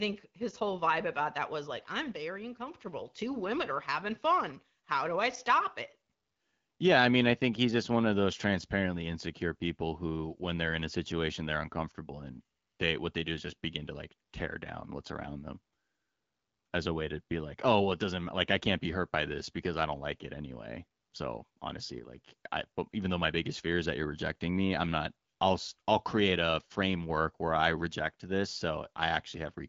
think his whole vibe about that was like, I'm very uncomfortable. Two women are having fun. How do I stop it? Yeah, I mean, I think he's just one of those transparently insecure people who, when they're in a situation they're uncomfortable in, they what they do is just begin to like tear down what's around them as a way to be like, oh, well, it doesn't like I can't be hurt by this because I don't like it anyway. So honestly, like I, but even though my biggest fear is that you're rejecting me, I'm not. I'll I'll create a framework where I reject this, so I actually have